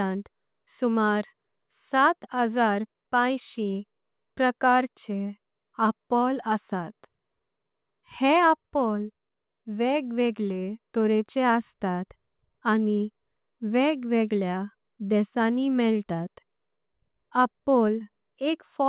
सुमार साठ हजार पायंची प्रकारचें आपोळ असात। हे आपोळ वेगवेगळे तोरेचे अस्तात आनी वेगवेगळ्या देसाय। मणीँ मेळतात आपोळ एक